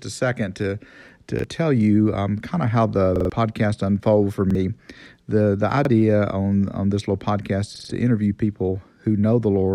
a second to to tell you um, kind of how the podcast unfolded for me. the The idea on on this little podcast is to interview people who know the Lord